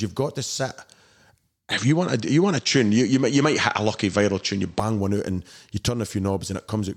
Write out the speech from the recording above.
you've got to sit. If you want to you want a tune, you, you, might, you might hit a lucky viral tune, you bang one out and you turn a few knobs and it comes out